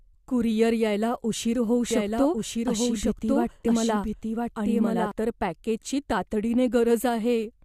Courier यायला उशीर होऊ शकतो अशी भीती वाटतेय मला आणि मला तर पॅकेजची तातडीने गरज आहे.